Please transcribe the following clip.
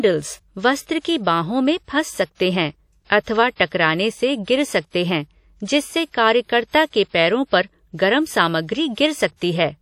Handles वस्त्र की बाँहों में फँस सकते हैं अथवा टकराने से गिर सकते हैं जिससे कार्यकर्ता के पैरों पर गरम सामग्री गिर सकती है।